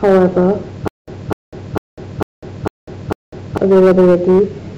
however availability